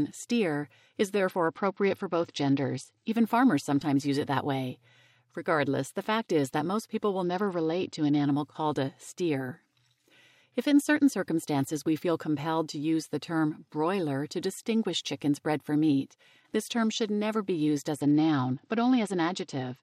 steer, is therefore appropriate for both genders. Even farmers sometimes use it that way. Regardless, the fact is that most people will never relate to an animal called a steer. If in certain circumstances we feel compelled to use the term broiler to distinguish chickens bred for meat, this term should never be used as a noun, but only as an adjective.